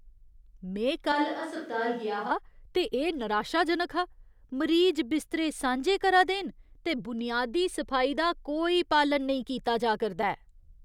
में कल्ल अस्पताल गेआ हा ते एह् नराशाजनक हा। मरीज बिस्तरे सांझे करा दे न ते बुनियादी सफाई दा कोई पालन नेईं कीता जा करदा ऐ।